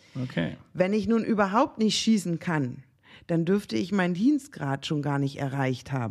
Okay. Wenn ich nun überhaupt nicht schießen kann, dann dürfte ich meinen Dienstgrad schon gar nicht erreicht